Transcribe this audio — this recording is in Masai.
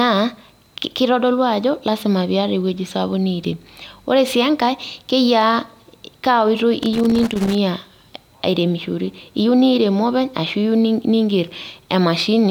naa kitodolu ajo lazima pee iyata ewueji sapuk niyieu niirem. Ore sii enkae keyaa kaa woitoi iyieu nintumiya airemishore, iyieu nirem openy ashu iyieeu ning`er emashini